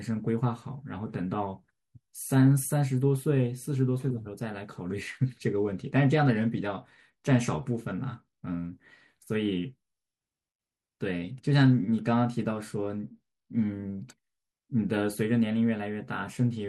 生规划好，然后等到三三十多岁、四十多岁的时候再来考虑 这个问题。但是这样的人比较占少部分啦，嗯，所以对，就像你刚刚提到说，嗯，你的随着年龄越来越大，身体越